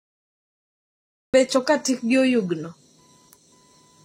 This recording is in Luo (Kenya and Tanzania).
jobecho ka tikgi oyugno?